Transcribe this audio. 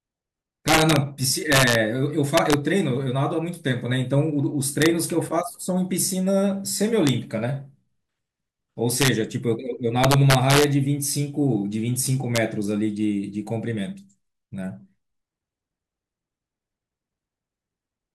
Cara, não, pisci- é, eu, eu, fa, eu treino, eu nado há muito tempo, né? Então, o- os treinos que eu faço são em piscina semiolímpica, né? Ou seja, tipo, eu, eu nado numa raia de vinte e cinco de 25 metros ali de, de comprimento, né?